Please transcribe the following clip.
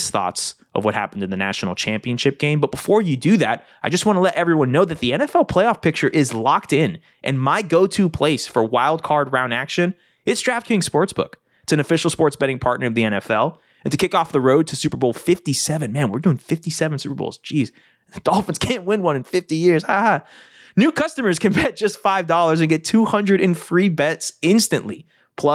thoughts of what happened in the national championship game. But before you do that, I just want to let everyone know that the NFL playoff picture is locked in, and my go to place for wild card round action is DraftKings Sportsbook. It's an official sports betting partner of the NFL. And to kick off the road to Super Bowl 57, man, we're doing 57 Super Bowls. Jeez, the Dolphins can't win one in 50 years. Ah. New customers can bet just $5 and get 200 in free bets instantly. Plus,